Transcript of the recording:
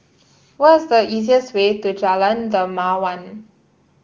what is the easiest way to Jalan Dermawan